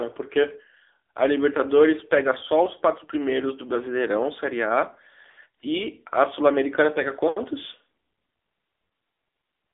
porque a Libertadores pega só os quatro primeiros do Brasileirão, Série A, e a Sul-Americana pega quantos?